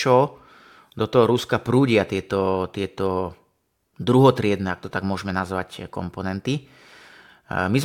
prečo do toho Ruska prúdia tieto, tieto druhotriedne, ak to tak môžeme nazvať, komponenty my